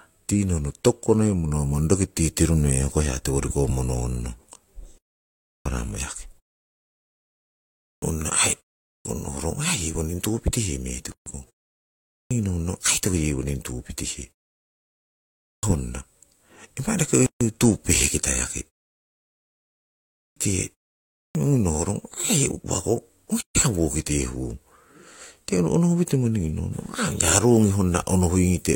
Tinohno tokuko noi monomong roki tii tiru meng hoko hiya tiworiko mononnong hoko paramo yaki. Mononno aii ehkong no'rong ong aii yewoning tupiyihe metikong, ningii nohungnong kai tiko yewoning tupitihe, honna. Impah roki oiyori tuu pehkita yaki, tikite ongi nohrong, ong kai hiya uwako, ong hiya wokite hung? Tiki ono ono hupitimo ningii nohungnong ong ya hiya rungi honna onohuingite